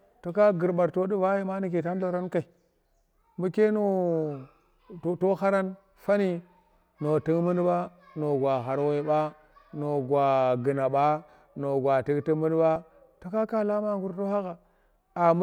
to ka gur bar to du fa yema nuke ta ndolar kai, buke no to to kharan fanni no tuk mundi ba no gwa khar woi ba, no gwa guna ba, no gwa tukti nun ba to ka kala ye ma gur to khakha a mbur